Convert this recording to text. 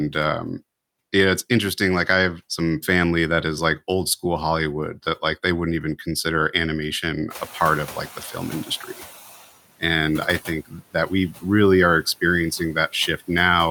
um, yeah, it's interesting. Like I have some family that is like old school Hollywood that like they wouldn't even consider animation a part of like the film industry. And I think that we really are experiencing that shift now